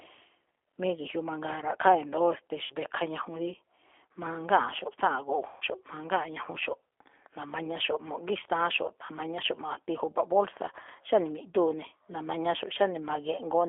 Mí ge̱jyoꞌ mangaa ra̱ꞌkhá i̱ndo̱ó, ste̱e̱, xa̱bekha ñajun dí mangáanꞌxo̱ꞌ tsáan go̱ꞌo̱ jwanxo̱ꞌ, mangáanꞌ ñajunxo̱ꞌ, na̱mañaxo̱ꞌ mu̱ꞌgí xtaaxo̱ꞌ, na̱mañaxo̱ꞌ ma̱ti ju̱ba̱ꞌ bolsa, xáne mi̱ꞌduu̱ ne̱, na̱ma̱ñaxo̱ꞌ xáne ma̱ge̱ꞌgoon